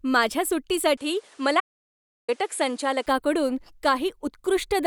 माझ्या सुट्टीसाठी मला पर्यटक संचालकाकडून काही उत्कृष्ट